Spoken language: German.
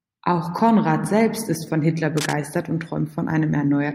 Auch Konrad selbst ist von Hitler begeistert und träumt von einem erneuerten